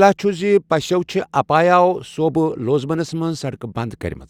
چھُ ز پَسٮ۪و چھے اپایاو صوٗبہٕ، لوزونس منٛز سڑکہٕ بنٛد کرِمژٕ۔